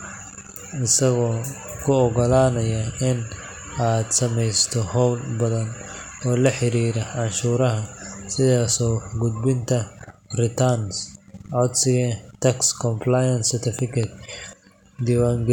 isagoo kuu oggolaanaya in aad samayso hawlo badan oo la xiriira canshuuraha sida soo gudbinta returns, codsiga tax compliance certificate, diiwaangelinta